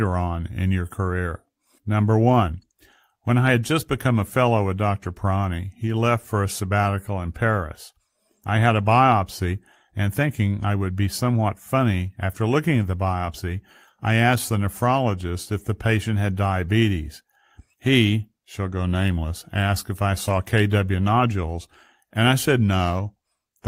on in your career. Number one, when I had just become a fellow with Dr. Pirani, he left for a sabbatical in Paris. I had a biopsy, and thinking I would be somewhat funny after looking at the biopsy, I asked the nephrologist if the patient had diabetes. He, shall go nameless, asked if I saw KW nodules, and I said no, that